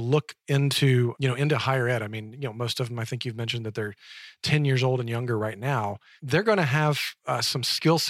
look into you know into higher ed i mean you know most of them i think you've mentioned that they're 10 years old and younger right now they're going to have uh, some skill